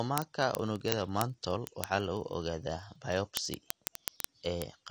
Lymphomaka unugyada mantle waxaa lagu ogaadaa biopsy (ka saarida qaliinka) ee